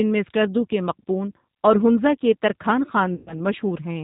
میں سکردو کے مقپون اور ہنزہ کے ترکھان خاندان مشہور ہیں ۔